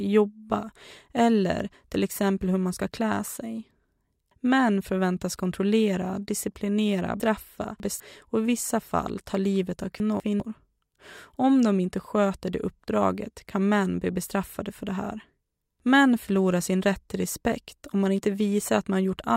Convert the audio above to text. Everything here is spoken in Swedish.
jobba eller till exempel hur man ska klä sig. Män förväntas kontrollera, disciplinera, bestraffa och i vissa fall ta livet av kvinnor. Om de inte sköter det uppdraget kan män bli bestraffade för det här. Män förlorar sin rätt till respekt om man inte visar att man gjort